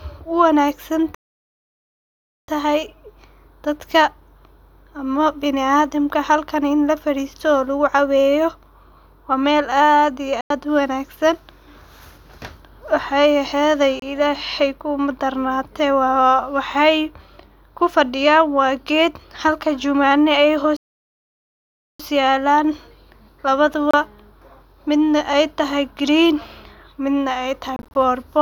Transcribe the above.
u wanag santahay dadka baniadamka halkani ini lafaristo oo lagu caweyo waa meel aad iyo aad u wanagsan. Waxey ehede Ilahey kumadarnate waa waxey kufadiyan waa ged, halka juwano ay hoos yelan labaduba midna ay tahay green ,midna ay tahay borbor